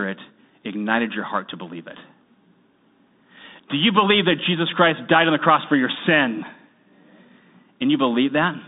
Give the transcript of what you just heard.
ignited your heart to believe it. Do you believe that Jesus Christ died on the cross for your sin? And you believe that?